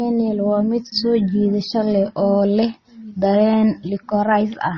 Fennel waa mid soo jiidasho leh oo leh dareen licorice ah.